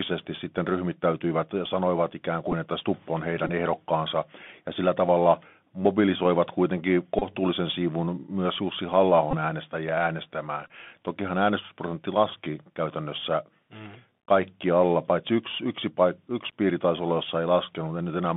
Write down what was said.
julkisesti sitten ryhmittäytyivät ja sanoivat ikään kuin, että Stuppo on heidän ehdokkaansa ja sillä tavalla mobilisoivat kuitenkin kohtuullisen siivun myös Jussi halla äänestäjiä äänestämään. Tokihan äänestysprosentti laski käytännössä mm. kaikki alla, paitsi yksi, yksi, paik- yksi piiri taisi olla, jossa ei laskenut, en nyt enää